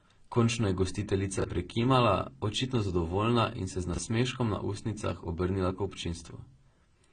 Končno je gostiteljica prikimala, očitno zadovoljna, in se z nasmeškom na ustnicah obrnila k občinstvu.